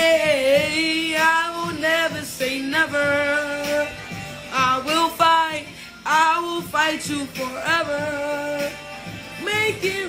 destiny. I will never say never. I will fight. I will fight you forever. Make it